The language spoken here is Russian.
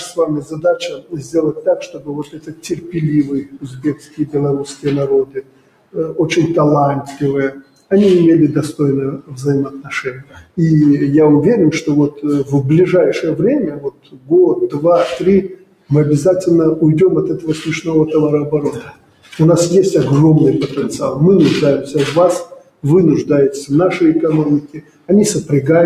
с вами задача сделать так, чтобы вот этот терпеливый узбекские и белорусские народы, э, очень талантливые, они имели достойное взаимоотношение. И я уверен, что вот э, в ближайшее время, вот год, два, три, мы обязательно уйдем от этого смешного товарооборота. У нас есть огромный потенциал. Мы нуждаемся в вас, вы нуждаетесь в нашей экономике, они сопрягаемы,